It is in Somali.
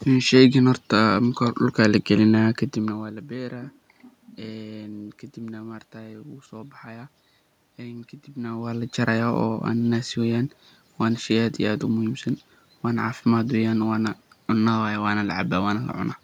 Marka hore dhulka aya lagalina kadibna walabera kadibna maaragta wusobaxaya kadibna walajaraya oo cananas weyaan wana shey aad iyo aad umuhiimsan wana dawa weyan wanalacaba.